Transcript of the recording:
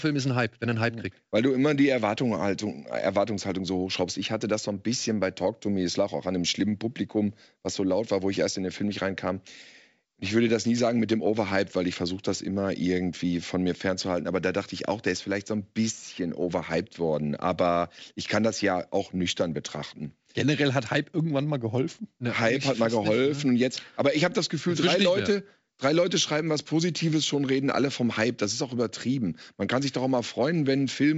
ist ein Hype, wenn er einen Hype kriegt. Weil du immer die Erwartungshaltung, Erwartungshaltung so hochschraubst. Ich hatte das so ein bisschen bei Talk to Me. Es lag auch an einem schlimmen Publikum, was so laut war, wo ich erst in den Film nicht reinkam. Ich würde das nie sagen mit dem Overhype, weil ich versuche das immer irgendwie von mir fernzuhalten. Aber da dachte ich auch, der ist vielleicht so ein bisschen overhyped worden. Aber ich kann das ja auch nüchtern betrachten. Generell hat Hype irgendwann mal geholfen? Ne, Hype hat mal geholfen nicht, ne? und jetzt. Aber ich habe das Gefühl, drei Leute. Mehr drei Leute schreiben was Positives, schon reden alle vom Hype. Das ist auch übertrieben. Man kann sich doch auch mal freuen, wenn ein Film